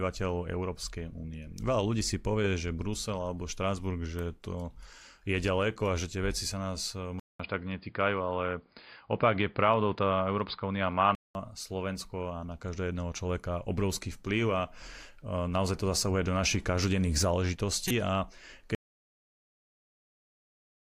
obyvateľov Európskej únie. Veľa ľudí si povie, že Brusel alebo Štrásburg, že to je ďaleko a že tie veci sa nás e, možno až tak netýkajú, ale opak je pravdou, tá Európska únia má na Slovensko a na každého jedného človeka obrovský vplyv a e, naozaj to zasahuje do našich každodenných záležitostí a súkromie